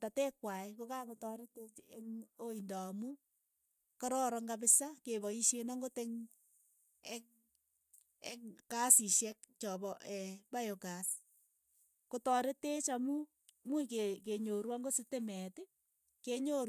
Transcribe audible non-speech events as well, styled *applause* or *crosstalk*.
ng'atateek kwai ko ka kotareteech eng oindo amu kororon kapisa, kepoisheen ang'ot eng'- eng'- eng'- kasiishek chapo *hesitation* bayogas, kotareteech amu muuch ke- kenyooru ang'ot sitimeet, kenyoru